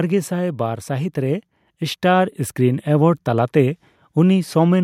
ᱵᱟᱨᱜᱮᱥᱟᱭ ᱵᱟᱨ ᱥᱟᱹᱦᱤᱛ ᱨᱮ ᱥᱴᱟᱨ ᱥᱠᱨᱤᱱ ᱮᱳᱣᱟᱨᱰᱥ ᱛᱟᱞᱟᱛᱮ ᱩᱱᱤ 'ᱥᱳᱢᱮᱱ